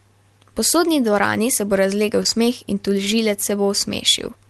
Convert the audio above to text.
Po sodni dvorani se bo razlegel smeh in tožilec se bo osmešil.